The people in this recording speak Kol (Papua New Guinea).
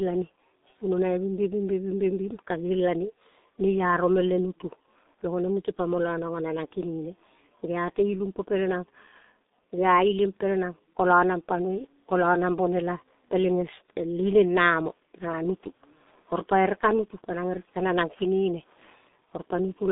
gunoi big be, big be, big be, kakeilane neiaro me le nutu mutu pa mo lo nang kenene, gea te ilu po pel nang gea ileng pel nang, kolo nang panoi, kolo nang bolena peleng el ileng namoh na nutu, oro pa ere ka nutu pa ere ti ka nanang kenene oro pa nutu